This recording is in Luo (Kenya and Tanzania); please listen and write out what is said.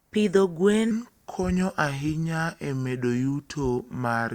Pidho gwen konyo ahinya e medo yuto mar